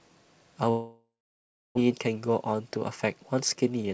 A spleen can go on to affect one's Kidney Yin